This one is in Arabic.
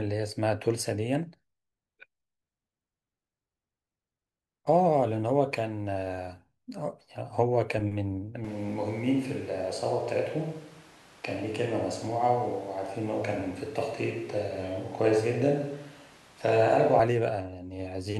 اللي هي اسمها تولسا دي اه لأن هو كان آه، آه، يعني هو كان من من مهمين في العصابة بتاعتهم كان ليه كلمة مسموعة وعارفين إن هو كان في التخطيط آه، كويس جدا فقلبوا عليه بقى يعني عايزين